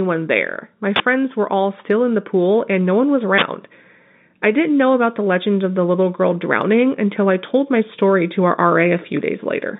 anyone there. My friends were all still in the pool and no one was around. I didn't know about the legend of the little girl drowning until I told my story to our RA a few days later.